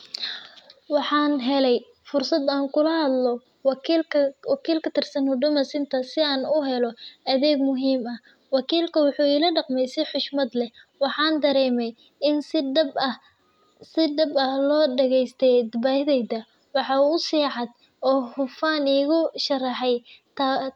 Waxaan helay fursad aan kula hadlo wakiil ka tirsan Huduma Center si aan u helo adeeg muhiim ah. Wakiilka wuxuu iila dhaqmay si xushmad leh, waxaana dareemay in si dhab ah loo dhageystay baahidayda. Waxa uu si cad oo hufan iigu sharxay